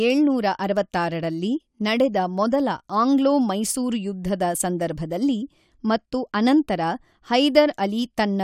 ಏಳುನೂರ ಅರವತ್ತಾರರಲ್ಲಿ ನಡೆದ ಮೊದಲ ಆಂಗ್ಲೋ-ಮೈಸೂರು ಯುದ್ಧದ ಸಂದರ್ಭದಲ್ಲಿ ಮತ್ತು ಅನಂತರ ಹೈದರ್ ಅಲಿ ತನ್ನ